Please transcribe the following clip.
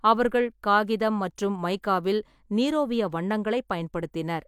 அவர்கள் காகிதம் மற்றும் மைக்காவில் நீரோவிய வண்ணங்களைப் பயன்படுத்தினர்.